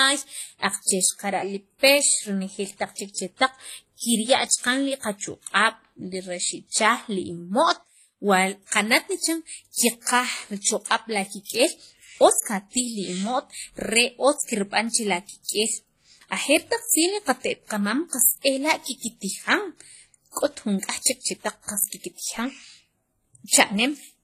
aqache li pex renejeel taq chetaq kirya' chaqan li qachoq'a'b li rax ichaj li imo't kiqaj richoq'ab' la kik'eel otz katij li imor re otz kirb'an che akik'eel kik'eel ajeer taq tziij li qate't qamam qas ela' kiktijan k'ot jun k'aj chek chetaq qas kiktijan cha'neem